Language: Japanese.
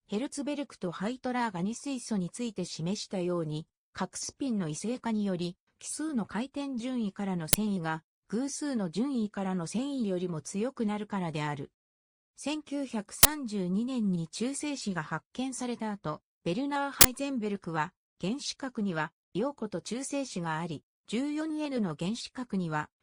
ヘルツベルクとハイトラーガニ水素について示したように、各スピンの異性化により、奇数の回転順位からの遷移が偶数の順位からの繊維よりも強くなるからである。1932年に中性子が発見された後、ベルナー・ハイゼンベルクは、原子核には、陽子と中性子があり、14N の原子核には、